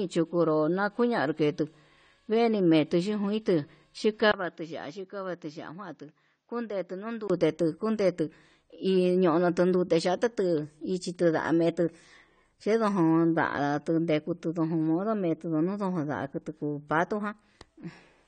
chukunro nakuña ketuu kueni meti xhikuitu chikavati ya'a chikavati ya'a kuaró kundetuu nundute tuu kundetu, iñotu tundute ya'a ndetuu ichi ntundame'e chetuu yendojón nda'a ndundekutu jun modo metuu nondon ndakutu kuu panduján.